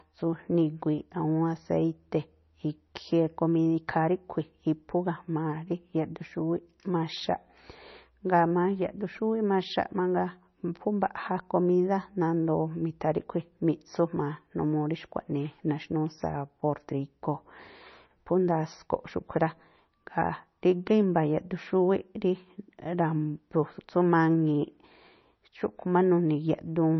tsú nigui̱i̱ꞌ awúún aséi̱te̱, ikhí ikhaa ríꞌkhui̱ iphú ga̱jma̱a rí yaꞌduxúwíꞌ maxaꞌ. Jngáa̱ jma̱a yaꞌduxúwíꞌ maxaꞌ mangaa phú mbaꞌja komídá nandoo mi̱tha̱ ríꞌkhui̱, mi̱ꞌtsu jma̱a, numuu rí xkua̱ꞌnii naxnúú sabór drígóo̱. Phú ndasko̱ꞌ xúꞌkhui̱ rá. rígá i̱mba̱ yaꞌduxúwíꞌ rí ra̱mbu̱ tsú maŋi̱iꞌ. Xúꞌkhui̱ má nuni̱ yaꞌduun